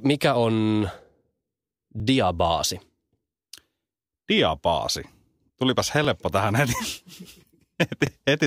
mikä on diabaasi? Diabaasi. Tulipas helppo tähän heti heti, heti